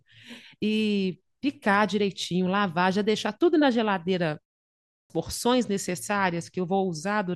E picar direitinho, lavar, já deixar tudo na geladeira, porções necessárias que eu vou usar